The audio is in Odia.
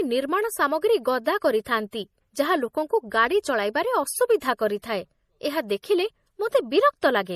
ନିର୍ମାଣ ସାମଗ୍ରୀ ଗଦା କରିଥାନ୍ତି, ଯାହା ଲୋକଙ୍କୁ ଗାଡ଼ି ଚଳାଇବାରେ ଅସୁବିଧା କରିଥାଏ, ଏହା ଦେଖିଲେ ମୋତେ ବିରକ୍ତ ଲାଗେ।